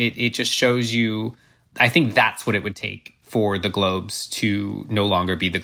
it, it just shows you, I think that's what it would take for the Globes to no longer be the